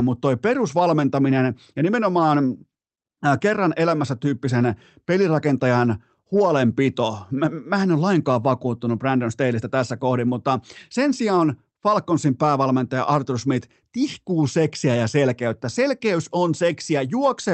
mutta toi perusvalmentaminen ja nimenomaan äh, kerran elämässä tyyppisen pelirakentajan huolenpito. Mä, mä en ole lainkaan vakuuttunut Brandon Staleystä tässä kohdin, mutta sen sijaan Falconsin päävalmentaja Arthur Smith tihkuu seksiä ja selkeyttä. Selkeys on seksiä, juokse